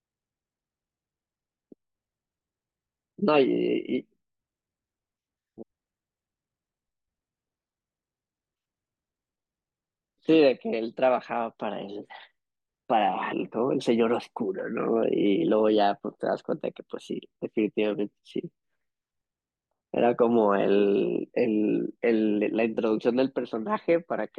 No, y, y- sí, de que él trabajaba para el, para el, ¿cómo? el señor oscuro, ¿no? Y luego ya pues, te das cuenta que pues sí, definitivamente sí. Era como el, el, el, la introducción del personaje para que